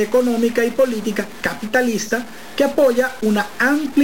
económica y política capitalista que apoya una amplia